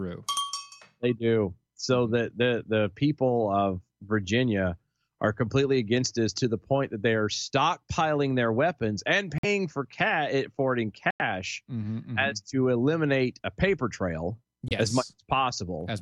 through. They do so that the the people of Virginia are completely against this to the point that they are stockpiling their weapons and paying for cat for it in cash mm-hmm, mm-hmm. as to eliminate a paper trail yes. as much as possible as